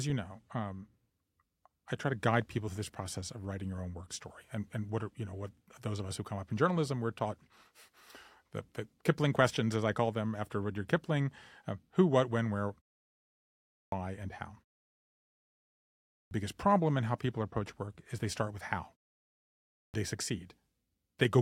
you know, um, I try to guide people through this process of writing your own work story. And, and what are, you know, what those of us who come up in journalism, we're taught the, the Kipling questions, as I call them, after Rudyard Kipling uh, who, what, when, where, why, and how. The biggest problem in how people approach work is they start with how they succeed. They go